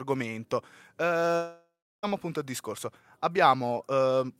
argomento. Uh, appunto al discorso. Abbiamo uh,